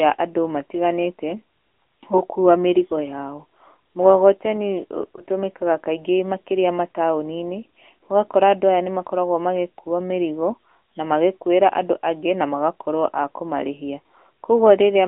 andũ matiganĩte gũkuwa mĩrigo yao, mũgogoteni ũtũmĩkaga kaingĩ makĩria mataũninĩ, ũgakora andũ aya nĩ makoragwo magĩkuwa mĩrigo, na magĩkuwĩra andũ angĩ, na magakorwo akũmarĩhia, koguo rĩrĩa